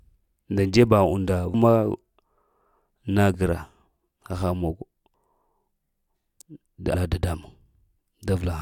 nda dzeba unda vəma na gr-gra, haha mogo, nda avla dadamuŋ, da vla